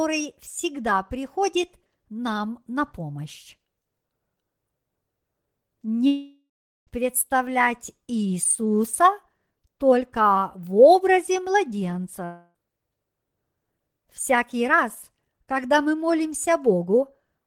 который всегда приходит нам на помощь. Не представлять Иисуса – только в образе младенца. Всякий раз, когда мы молимся Богу,